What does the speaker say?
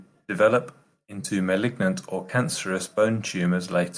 develop into malignant, or cancerous, bone tumors later.